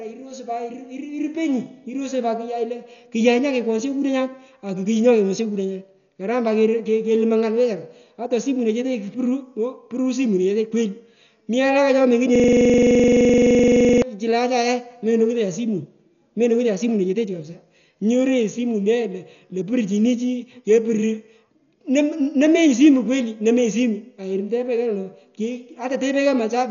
irosoi pat irupenyi irosenyi pat kuyai lo kuyai nya kekwughsheo kauonyan akukuyu nyakekwoghsheo kidonyan karam pat kalumoi ngal wechara ata simune chetechu puru ooh puru sumunechetehu kweli mi walaka chomengut nye chule achaye melongutocha simun melongutocha simunechetechu kapisa nyorunenyi simun ye lo purchini chii kepuru nome nomenyi simu nomenyi simu kweli momenyi simu aitepanyi kogh lo ata tepenyi kegh